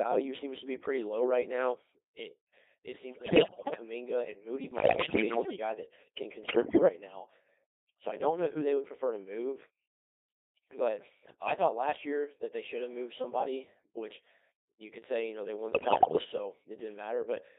value seems to be pretty low right now. It it seems like they love Kuminga and Moody might actually be the only guy that can contribute right now. So I don't know who they would prefer to move. But I thought last year that they should have moved somebody, which you could say, you know, they won the finals, so it didn't matter. But